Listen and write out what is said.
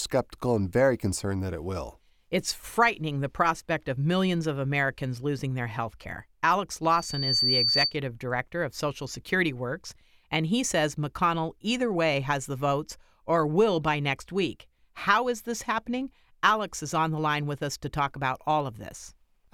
skeptical and very concerned that it will. It's frightening the prospect of millions of Americans losing their health care. Alex Lawson is the executive director of Social Security Works, and he says McConnell either way has the votes or will by next week. How is this happening? Alex is on the line with us to talk about all of this.